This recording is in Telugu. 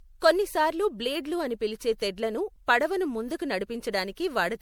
కొన్నిసార్లు బ్లేడ్లు అని పిలిచే తెడ్లను పడవను ముందుకి నడిపించడానికి వాడుతారు.